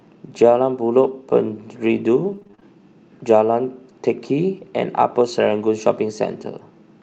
Jalan Buloh Perindu Jalan Teck Kee and Upper Serangoon Shopping Centre